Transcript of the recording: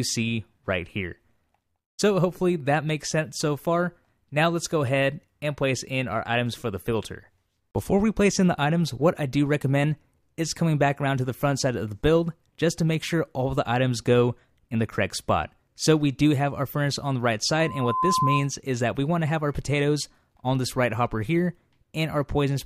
see right here. So hopefully that makes sense so far. Now let's go ahead and place in our items for the filter. Before we place in the items, what I do recommend is coming back around to the front side of the build just to make sure all the items go in the correct spot. So we do have our furnace on the right side and what this means is that we want to have our potatoes on this right hopper here and our poisonous